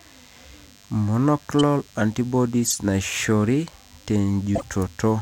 Monoclonal antibodies naishori tenjiudoto